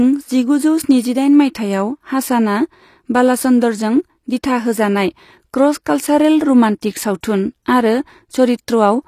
जिगुजौ स्निजिदाइन माइथाइयाव हासनआ बालाचन्दरजों दिथा होजानाय क्रस कालचारेल रमान्टिक सावथुन मारो चरित्रआव